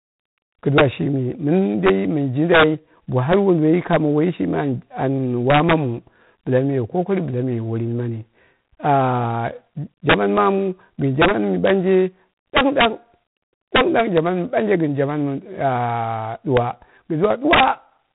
Kɨduwa shimi mɨn dai mɨn jindan bo wonduwoi kamo shimi an waamamu bɨla mɨ ye kokari bɨla mɨ ye worin mani ahh jaman maamu gɨn jaman mɨ ɓanje ɗang ɗang jaman mɨ ɓanje gɨn jaman mɨ ɗuwa. Ɗuwa ɗuwa